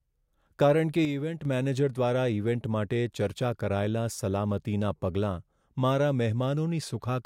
કારણ કે event manager દ્વારા ઈવેન્ટ માટે ચર્ચા કરાયેલાં સલામતીનાં પગલાં મારા મહેમાનોની સુખાકારી